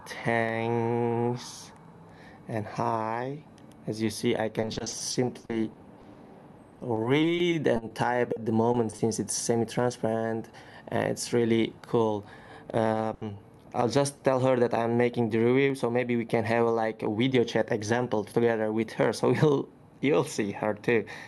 thanks and hi as you see I can just simply read and type at the moment since it's semi-transparent and it's really cool um, I'll just tell her that I'm making the review so maybe we can have a, like a video chat example together with her so you'll you'll see her too